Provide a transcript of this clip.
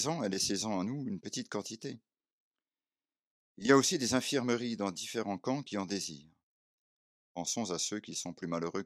et laissez-en à nous une petite quantité. Il y a aussi des infirmeries dans différents camps qui en désirent. Pensons à ceux qui sont plus malheureux